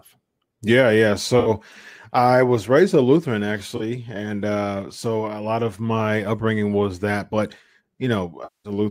Yeah, yeah. So I was raised a Lutheran actually, and uh, so a lot of my upbringing was that. But you know,